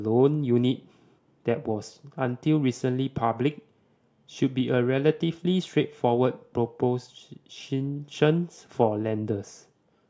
unit that was until recently public should be a relatively straightforward for lenders